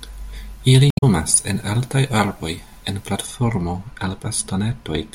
Ili nestumas en altaj arboj en platformo el bastonetoj